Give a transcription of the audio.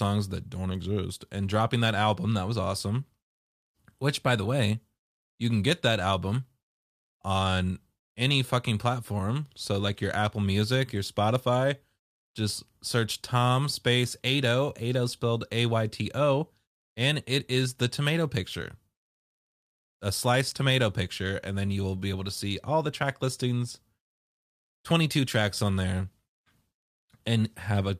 songs that don't exist and dropping that album. That was awesome. Which, by the way, you can get that album on any fucking platform. So, like your Apple Music, your Spotify, just search Tom space 80, 80 spelled A Y T O, and it is the tomato picture. A sliced tomato picture, and then you will be able to see all the track listings. 22 tracks on there and have a